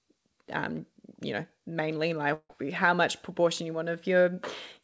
um, you know mainly like how much proportion you want of your